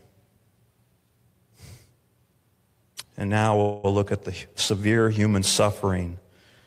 And now we'll look at the severe human suffering